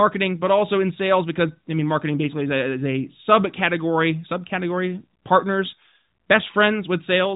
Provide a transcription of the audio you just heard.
marketing, but also in sales because I mean, marketing basically is a, is a subcategory, subcategory partners best friends with sales.